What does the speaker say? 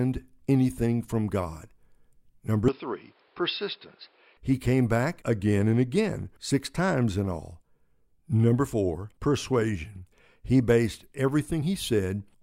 anything from God. Number three, persistence. He came back again and again, six times in all. Number four, persuasion. He based everything he said